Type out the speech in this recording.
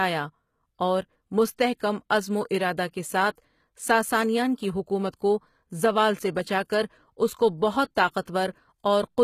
چھڑایا اور مستحکم عزم وارادہ کے ساتھ ساسانیان کی حکومت کو زوال سے بچا کر اس کو بہت طاقتور